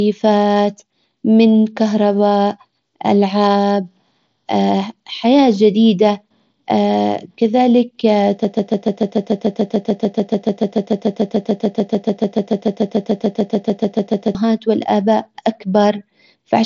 مكيفات من كهرباء العاب حياة جديدة كذلك الامهات والاباء اكبر فعشان